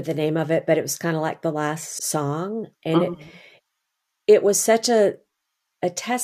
the name of it, but it was kind of like the last song, and mm-hmm. it it was such a a